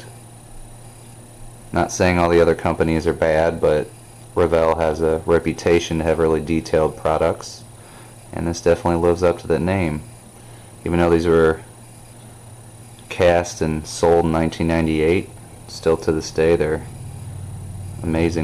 Not saying all the other companies are bad, but Revell has a reputation to have really detailed products, and this definitely lives up to that name. Even though these were cast and sold in 1998, still to this day they're amazing